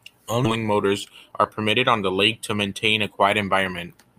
Only trolling motors are permitted on the lake to maintain a quiet environment.